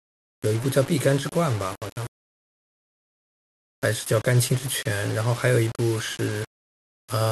有一部叫《碧干之冠》吧，好像还是叫《甘青之泉》，然后还有一部是，